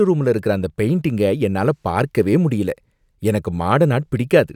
ரூம்ல இருக்கற அந்த பெயிண்டிங்க என்னால பார்க்கவே முடியல, எனக்கு மார்டர்ன் ஆர்ட் பிடிக்காது.